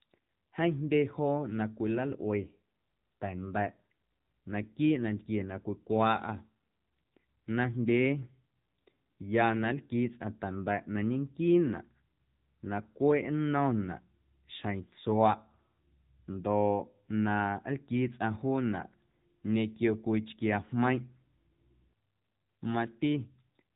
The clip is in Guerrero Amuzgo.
jeeⁿ jndye joo na cwilalꞌue ta̱nda̱ꞌ naquiiꞌ nantquie na cwicwaaꞌâ, najndyee ya na nlquii tsꞌaⁿ ta̱nda̱ꞌ na ñenquiinaꞌ na cweꞌ nno̱naꞌ xjeⁿ tsuaꞌ ndoꞌ na nlquii tsꞌaⁿ juunaꞌ ñequio cwii chquiaa jmeiⁿꞌ, mati